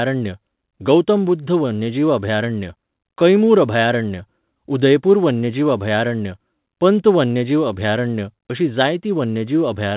अभयारण्य, गौतम बुध्द वन्यजीव अभयारण्य, कैमूर अभयारण्य, उदयपूर वन्यजीव अभयारण्य, पंत वन्यजीव अभयारण्य अशीं जायतीं वन्यजीव